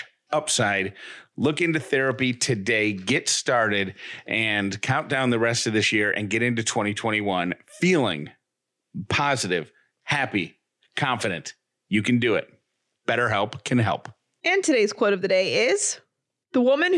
upside. Look into therapy today, get started, and count down the rest of this year and get into 2021 feeling positive, happy, confident. You can do it. BetterHelp can help. And today's quote of the day is The woman